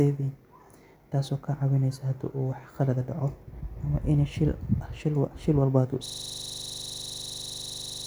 savings taso kacawineyso hadu uu wax qalad ah daco ama shil walbo hadu